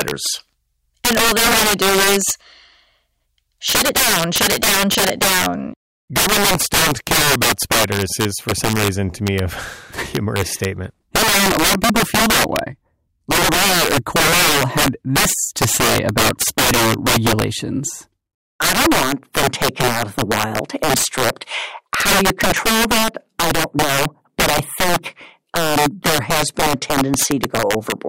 spiders. And all they want to do is shut it down, shut it down, shut it down. Governments don't care about spiders is, for some reason, to me, a humorous statement. Hey, man, a lot of people feel that way. Linda Rayor at Cornell had this to say about spider regulations. I don't want them taken out of the wild and stripped. How you control that, I don't know, but I think um, there has been a tendency to go overboard.